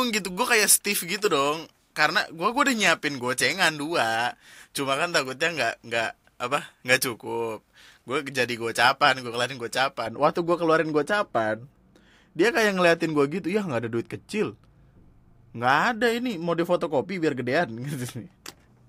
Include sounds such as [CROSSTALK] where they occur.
gitu. Gue kayak Steve gitu dong. Karena gue gue udah nyiapin gocengan dua. Cuma kan takutnya nggak nggak apa nggak cukup. Gue jadi gocapan. Gue keluarin gocapan. Waktu gue keluarin gocapan, dia kayak ngeliatin gue gitu. Ya nggak ada duit kecil. Nggak ada ini mau difotokopi biar gedean [LAUGHS] gitu sih